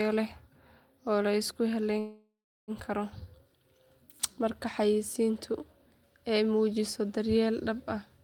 leh oo la isku halleyn karo. Marka xayeysiintu ay muujiso daryeel dhab ah,